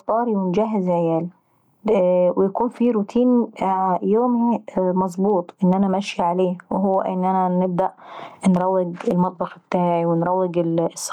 فطاراي ونجهو عيالي. ويكون في روتين يومي مظبوط ماشية عليه، إن انا انروق المطبهخ ابتاعي وانروق الصالون